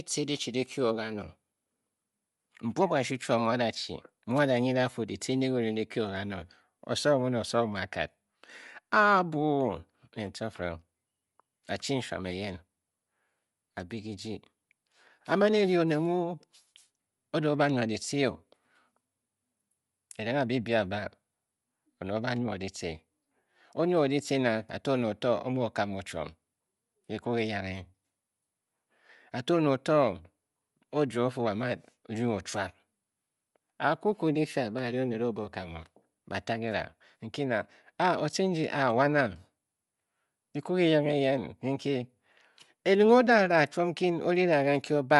tce dichi di kyu o kanong, mbuob kashuu chiom mu a da chi, mu a da nyid a fu kitce ndi kiren ki kyu o kanong, osowo mun osowo mu a kad, a a buu ne tcifiring a chi nshuam eyen a bii kijii a man e ryi oned mu o da o ba nwa ditce o, erengh a byi a ba oned o-ba nwa ditcd, o nwa ditce na? Ka to one oto, o-mu o kam chiom, kikwu kuyanghe ka to one oto, o juo o fu wo a-mu a-rung ochuab a kwu okwu difyi a ba, a-ryi oned o be okam o a ta kira nkina, otcin ji, aa wan na, kikwu kiyanghe eyan nki kin, kirenghe o da ra chiom kin, o ri ra kanki o-ba